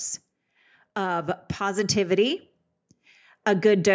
of positivity, a good dose